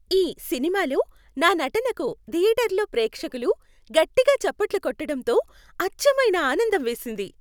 ఈ సినిమాలో నా నటనకు థియేటర్లో ప్రేక్షకులు గట్టిగా చప్పట్లు కొట్టటంతో అచ్చమైన ఆనందం వేసింది.